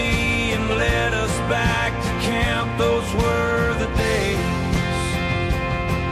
me